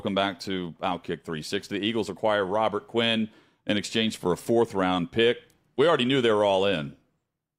Welcome back to Outkick 360. The Eagles acquire Robert Quinn in exchange for a fourth round pick. We already knew they were all in.